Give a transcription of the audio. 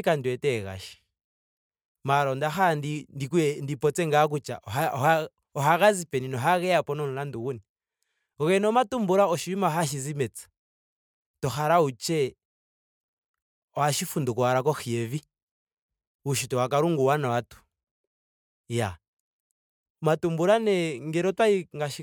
kandi wete ye gashi. Maara onda hala ndi- ndi ku ye- ndi popye ngaa kutya ohaga ohaga peni nohaga yapo nomulandu guni. Go gene omatumbula oshinima hashi zi mepya. to hala wutye ohashi funduka ashike kohi yevi. Uunshitwe wa kalunga uuwanawa tuu. Iya. Omatumbula nee ngele otwayi ngaashi